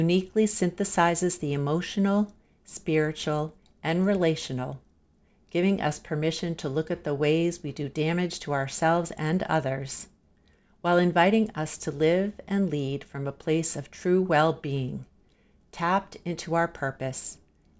uniquely synthesizes the emotional, spiritual, and relational, giving us permission to look at the ways we do damage to ourselves and others, while inviting us to live and lead from a place of true well being, tapped into our purpose,